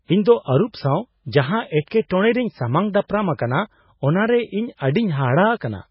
ᱤᱧ ᱫᱚ ᱟᱹᱨᱩᱵ ᱥᱟᱶ ᱡᱟᱦᱟ ᱮᱴᱠᱮᱴᱚᱲᱮ ᱨᱤᱧ ᱥᱟᱢᱟᱝ ᱫᱟᱯᱨᱟᱢ ᱟᱠᱟᱱᱟ ᱚᱱᱟᱨᱮ ᱤᱧ ᱟᱹᱰᱤᱧ ᱦᱟᱦᱟᱲᱟ ᱟᱠᱟᱱᱟ ᱾